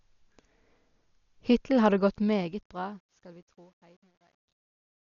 Hittil har det gått meget bra, skal vi tro Heidenreich.